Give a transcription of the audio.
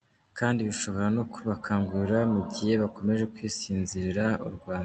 Kandi bishobora no kubakangura mu gihe bakomeje kwisinzirira Urwanda